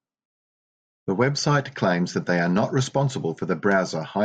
The website claims that they are not responsible for the browser